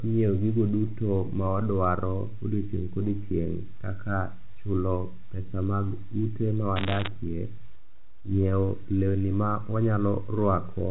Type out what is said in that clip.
nyieo gigo duto ma wadwaro odiechieng' kodiechieng' kaka chulo pesa mag ute ma wadakie, nyieo lewni ma wanyalo rwako,